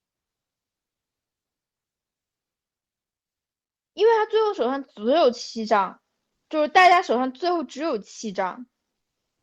因为他最后手上只有七张，就是大家手上最后只有七张。